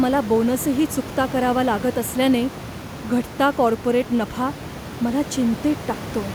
मला बोनसही चुकता करावा लागत असल्याने, घटता कॉर्पोरेट नफा मला चिंतेत टाकतोय.